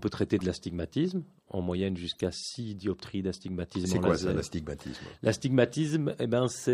peut traiter de l'astigmatisme, en moyenne jusqu'à 6 dioptries d'astigmatisme. C'est quoi ça, l'astigmatisme L'astigmatisme, eh ben,